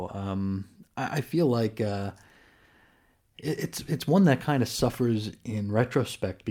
Um, I, I, feel like uh, it's it's one that kind of suffers in retrospect